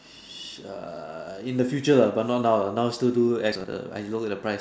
sia in the future lah but not now lah now still too ex lah the look at the price